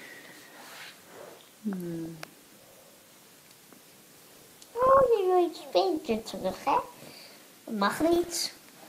Hmm. Oh, je wil iets speentje terug, hè? Dat mag niet.